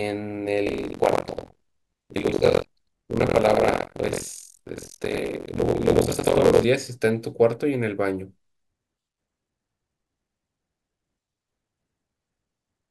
en el cuarto. Y lo usas, una palabra, es, este, lo, lo usas todos los días y está en tu cuarto y en el baño.